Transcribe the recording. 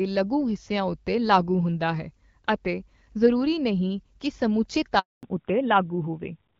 ਲਘੂ ਹਿੱਸਿਆਂ ਉੱਤੇ ਲਾਗੂ ਹੁੰਦਾ ਹੈ ਅਤੇ ਜ਼ਰੂਰੀ ਨਹੀਂ ਕੀ ਸਮੁੱਚੇ ਉੱਤੇ ਲਾਗੂ ਹੋਵੇ।